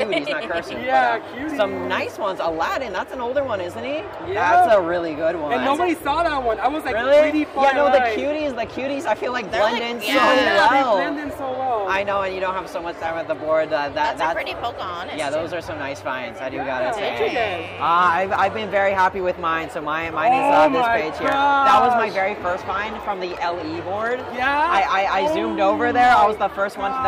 cuties, not cursed. yeah, uh, cuties. Some nice ones. Aladdin, that's an older one, isn't he? Yeah. That's a really good one. And nobody saw that one. I was like really? pretty far Yeah, no, the cuties, the cuties, I feel like they're blend like, in yeah. so yeah, well. They blend in so well. I know, and you don't have so much time at the board. Uh, that, that's, that's, a pretty poke, on. Yeah, those are some nice finds, I do yeah. gotta say. Uh, I've, I've been very happy with mine, so my, mine is uh, oh on this page gosh. here. That was my very first find from the LE board. Yeah? I, I, I oh zoomed over there. I was the first one to